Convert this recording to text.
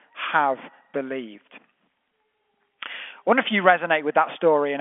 have believed. I wonder if you resonate with that story in